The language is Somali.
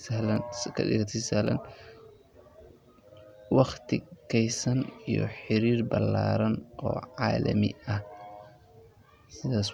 sii sahlaan. waqti keysaan iyo xiriir balaraan oo calaami aah sidaas